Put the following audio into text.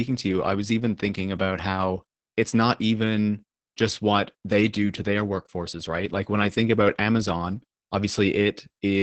speaking to you, I was even thinking about how it's not even just what they do to their workforces, right? Like when I think about Amazon, obviously it